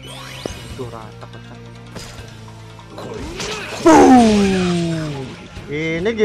Duh, rata pecah. Boom. Ini